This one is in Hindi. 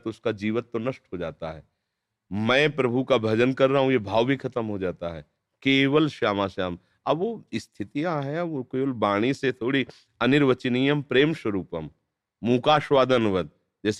तो उसका जीवन तो नष्ट हो जाता है मैं प्रभु का भजन कर रहा हूँ ये भाव भी खत्म हो जाता है केवल श्यामा श्याम अब वो स्थितियां हैं वो केवल वाणी से थोड़ी अनिर्वचनीय प्रेम स्वरूपम मुकास्वादनवद जैसे